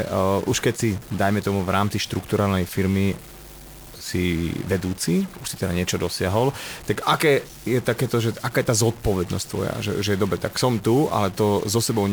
už keď si, dajme tomu, v rámci štruktúralnej firmy si vedúci, už si teda niečo dosiahol, tak aké je takéto, že aká je tá zodpovednosť tvoja, že, že dobre, tak som tu, ale to so sebou